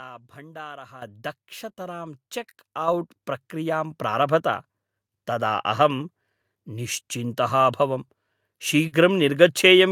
भण्डारः दक्षतरां check out प्रक्रियाम् प्रारभत तदा अहम् निश्चिन्तः अभवम्, शीघ्रं निर्गच्छेयम्